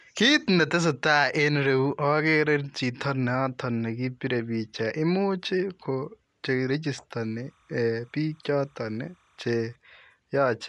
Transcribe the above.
Kit ne tesetai en iruyuu ii agere chitoo notoon nekibire [picha] imuuch ii ko che rigistanii eeh biik chotoon che yachei